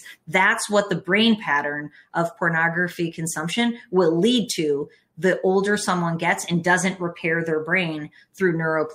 That's what the brain pattern of pornography consumption will lead to the older someone gets and doesn't repair their brain through